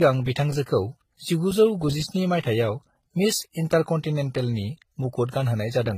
सिगां बिथांजोखौ 1997 मायथाइयाव मिस इन्टारकन्टिनेन्टेलनि मुकुट गानहोनाय